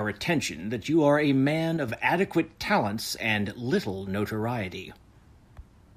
attention that you are a man of adequate talents and little notoriety.